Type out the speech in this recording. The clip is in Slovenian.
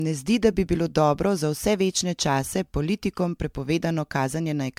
ne zdi, da bi bilo dobro za vse večne čase politikom prepovedano kazanje na